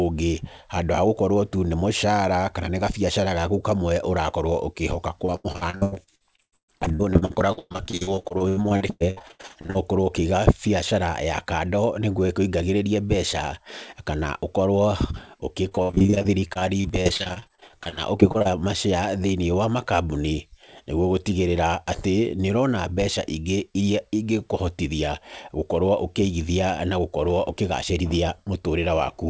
kũngĩ. Handũ ha gũkorwo tu nĩ mũcara, kana nĩ gabiacara gaku kamwe ũrakorwo ũkĩhoka. Kwa mũhano, andũ nĩ makoragwo makĩrwo okorwo wĩ mwandĩke, no ũkorwo ũkĩĩga biacara ya kando nĩguo ĩkũingagĩrĩrie mbeca, kana ũkorwo ũkĩkombithia thirikari mbeca, kana ũkĩgũra ma share thĩinĩ wa makambuni. Nĩguo gũtigĩrĩra atĩ, nĩ ũrona mbeca ingĩ irĩa ingĩkũhotithia gũkorwo ũkĩigithia na gũkorwo ũkĩgacĩrithia mũtũrĩre waku